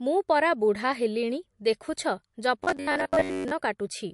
ମୁଁ ପରା ବୁଢ଼ା ହେଲିଣି, ଦେଖୁଛ ଜପଧ୍ୟାନ କରି ଦିନ କାଟୁଛି ।